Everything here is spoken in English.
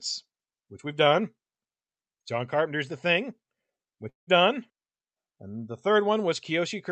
which we've done, John Carpenter's The Thing, which done, and the third one was Kiyoshi